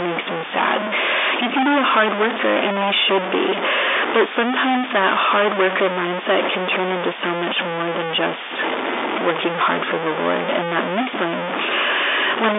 makes me sad. You can be a hard worker, and we should be. But sometimes that hard worker mindset can turn into so much more than just working hard for the Lord. And let me explain. When